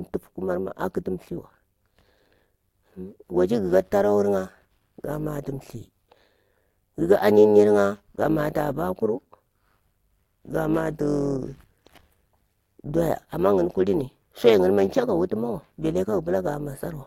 tufkumar ma akitu thiwa waci gaka tarau'ya ga matu thi ga ka aminir'ya ga matu abakuru ga matu ɗoya amma kuluri suyar yini khaga wutuwa.